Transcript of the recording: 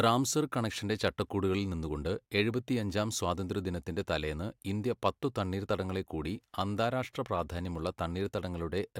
Ramsar കണക്ഷൻ്റെ ചട്ടക്കൂടുകളിൽ നിന്നുകൊണ്ട് എഴുപത്തിയഞ്ചാം സ്വാതന്ത്ര്യദിനത്തിൻ്റെ തലേന്ന് ഇന്ത്യ പത്തു തണ്ണീർത്തടങ്ങളെക്കൂടി അന്താരാഷ്ട്ര പ്രാധാന്യമുള്ള തണ്ണീർത്തടങ്ങളുടെ